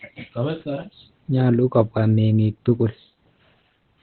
Nyalu kopwa meng'ik tukul.